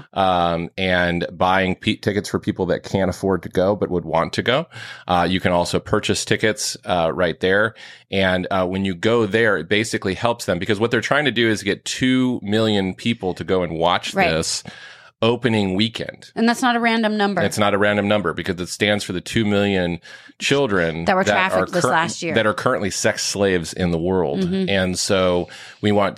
Um, and buying p- tickets for people that can't afford to go but would want to go. Uh, you can also purchase tickets uh, right there. And uh, when you go there, it basically helps them because what they're trying to do is get 2 million people to go and watch right. this opening weekend. And that's not a random number. It's not a random number because it stands for the 2 million children that were trafficked that last year that are currently sex slaves in the world. Mm-hmm. And so we want